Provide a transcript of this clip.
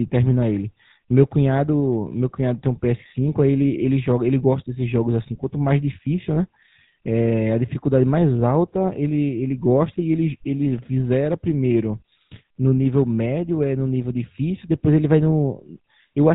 terminar ele. Meu cunhado, meu cunhado tem um PS5, aí ele, ele joga, ele gosta desses jogos assim. Quanto mais difícil, né? É, a dificuldade mais alta, ele, ele gosta e ele, ele zera primeiro. no nível médio, é no nível difícil, depois ele vai no. Eu